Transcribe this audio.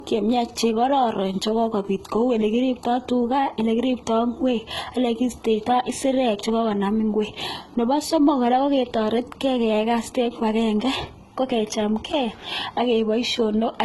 chemiach che karoron chekokopit cheu chekiriptoi tuga, ole kiriptoi ingwek, ole kiistoitoi isirek che kokonam ingwek. Nebo somok kora, koketoretkei keyai kasit eng kibagenge ko kechamkei akeip boisionok,